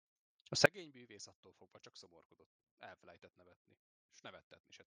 A szegény bűvész attól fogva csak szomorkodott, elfelejtett nevetni, s nevettetni se